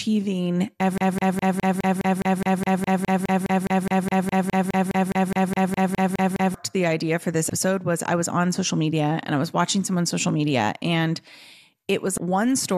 achieving everything sparked the idea for this episode was I was on social media and I was watching someone's social media, and it was one